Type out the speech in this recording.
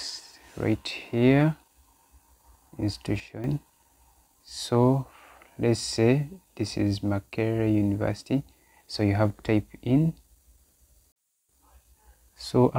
right here institution so let's say this is Makerere University so you have to type in so